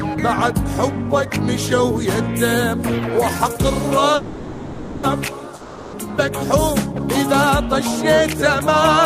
بعد حبك مشوا يدم وحق الراب أحبك حب إذا طشيته ما